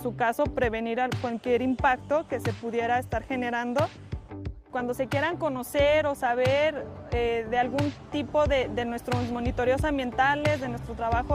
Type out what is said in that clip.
su caso prevenir cualquier impacto que se pudiera estar generando cuando se quieran conocer o saber eh, de algún tipo de, de, nuestros monitoreos ambientales, de nuestro trabajo